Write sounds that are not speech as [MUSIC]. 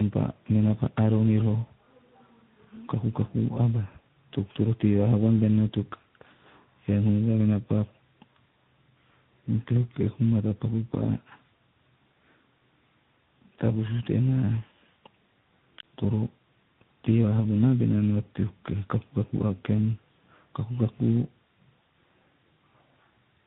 menaa pa arau nio kaku kakuu aba, toro tei vavaha vaian bean nao teo kaen hum vai mena pa [UNINTELLIGIBLE] tavusu tenaa, toro tei vavaha teo kaku [UNINTELLIGIBLE]